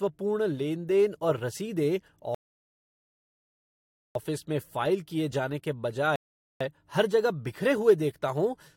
महत्वपूर्ण लेन देन और रसीदें ऑफ़िस में फ़ाइल किए जाने के बजाय हर जगह बिखरे हुए देखता हूँ